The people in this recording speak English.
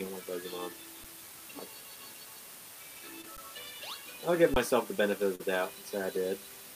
I'll give myself the benefit of the doubt and say I did.